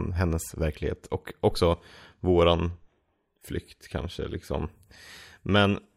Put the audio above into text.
hennes verklighet och också våran flykt kanske liksom. Men,